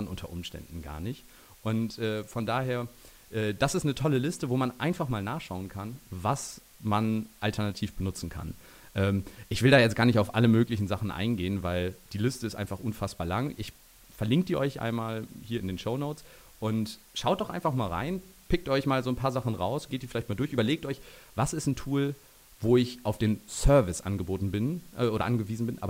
man unter Umständen gar nicht. Und äh, von daher, äh, das ist eine tolle Liste, wo man einfach mal nachschauen kann, was man alternativ benutzen kann. Ähm, ich will da jetzt gar nicht auf alle möglichen Sachen eingehen, weil die Liste ist einfach unfassbar lang. Ich verlinke die euch einmal hier in den Show Notes und schaut doch einfach mal rein, pickt euch mal so ein paar Sachen raus, geht die vielleicht mal durch, überlegt euch, was ist ein Tool, wo ich auf den Service angeboten bin äh, oder angewiesen bin, aber